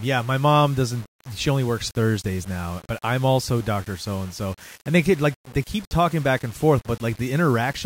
Yeah, my mom doesn't. She only works Thursdays now, but I'm also Doctor So and So." And they could like they keep talking back and forth, but like the interaction